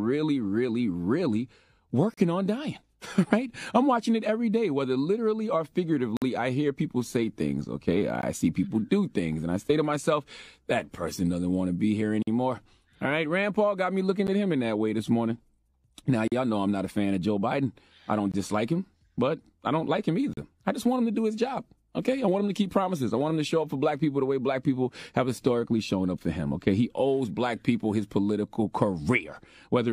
really, really, really working on dying, right? I'm watching it every day, whether literally or figuratively. I hear people say things, okay? I see people do things. And I say to myself, that person doesn't want to be here anymore. All right, Rand Paul got me looking at him in that way this morning. Now, y'all know I'm not a fan of Joe Biden. I don't dislike him, but I don't like him either. I just want him to do his job. Okay, I want him to keep promises. I want him to show up for black people the way black people have historically shown up for him. Okay, he owes black people his political career, whether